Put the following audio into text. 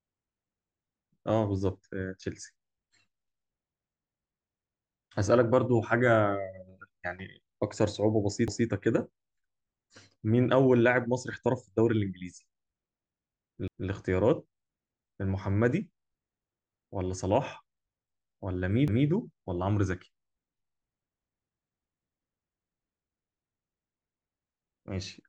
اه بالظبط آه، تشيلسي هسالك برضو حاجه يعني اكثر صعوبه بسيطه كده مين اول لاعب مصري احترف في الدوري الانجليزي الاختيارات المحمدي ولا صلاح ولا ميدو ولا عمرو زكي ماشي